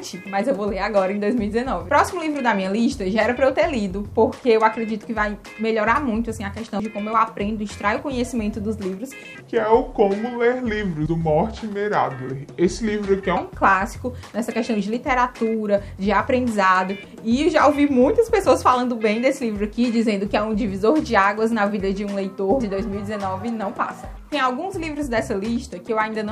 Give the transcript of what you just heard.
mas eu vou ler agora em 2019. O próximo livro da minha lista já era para eu ter lido, porque eu acredito que vai melhorar muito assim a questão de como eu aprendo, extraio conhecimento dos livros, que é o Como Ler Livros do Mortimer Adler. Esse livro aqui é um clássico nessa questão de literatura, de aprendizado, e já ouvi muitas pessoas falando bem desse livro aqui, dizendo que é um divisor de águas na vida de um leitor de 2019 e não passa. Tem alguns livros dessa lista que eu ainda não